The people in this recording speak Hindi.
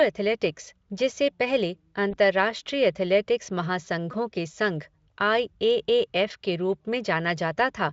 एथलेटिक्स, जिसे पहले अंतर्राष्ट्रीय एथलेटिक्स महासंघों के संघ, आई ए ए एफ़ के रूप में जाना जाता था,